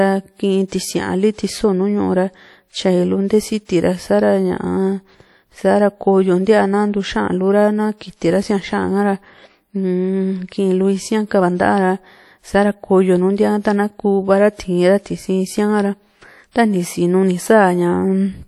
ra kii in tisíali tiso nùù ñu´u ra tyaelu nte siti ra sa´ra ñaa sa ´ra koyo ntíaa ta´na ntuu xa´an lu ra na kitira sia xa´an ha´ra uum kii lu sia kava nta´a ra sa´ra koyo nùù ntíaa taa´na ku u´va ra tiin ra tisi isia´n ra tani sinu ni saa ñaa-m